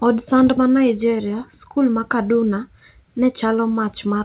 Od sand ma Nigeria: Skul ma Kaduna ne chalo' mach mar